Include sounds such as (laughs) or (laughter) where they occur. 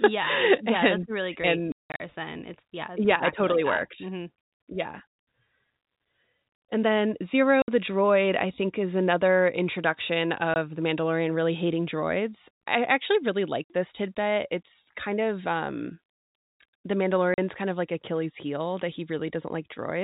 yeah (laughs) yeah and, that's a really great and, comparison it's yeah it's yeah exactly it totally like worked mm-hmm. yeah and then Zero the droid, I think, is another introduction of the Mandalorian really hating droids. I actually really like this tidbit. It's kind of um, the Mandalorian's kind of like Achilles' heel that he really doesn't like droids